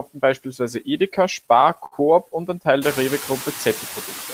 beispielsweise Edeka, Spar, Coop und ein Großteil der Rewe-Gruppe Zetti-Produkte.